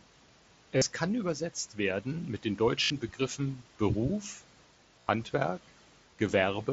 Es kann übersetzt werden mit den deutschen Begriffen Beruf, Handwerk, Gewerbe